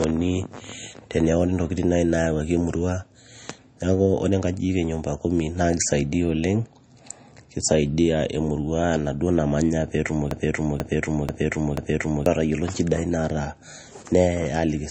eikoni tenerwori intokitin naayawuaki emurua neeku ore inkajinik e nyumba kumi naa keisaidia oleng keisidai emurua enaduo namanya peetumoki aata yiolo nchidai naata neyayai aaliki